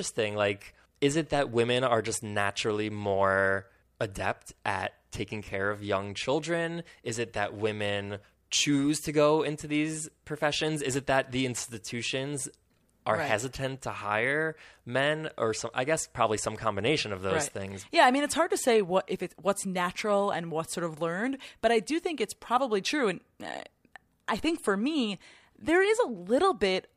interesting. Like, is it that women are just naturally more adept at taking care of young children? Is it that women choose to go into these professions? Is it that the institutions are right. hesitant to hire men or some i guess probably some combination of those right. things yeah i mean it's hard to say what if it's what's natural and what's sort of learned but i do think it's probably true and uh, i think for me there is a little bit